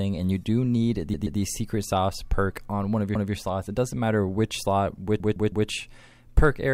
thing, and you do need the Secret Sauce perk on one of your slots. It doesn't matter which slot, which perk